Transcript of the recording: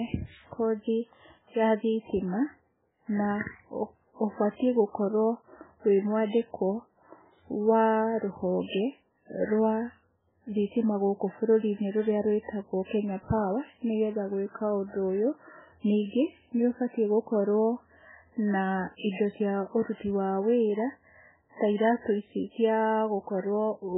kothi, ya thitima, na ũbatiĩ gũkorwo, wĩ mwandĩkwo, wa rũhonge, rwa, thitima gũkũ bũrũri-inĩ, rũrĩa rwĩtagwo Kenya Power nĩgetha gwĩka ũndũ ũyũ, ningĩ, nĩ ũbatiĩ gũkorwo, na indo cia ũruti wa wĩra, ta iratũ ici cia, gũkorwo